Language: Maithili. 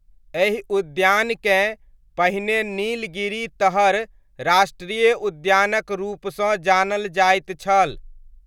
एहि उद्यानकेँ पहिने नीलगिरी तहर राष्ट्रीय उद्यानक रूपसँ जानल जाइत छल।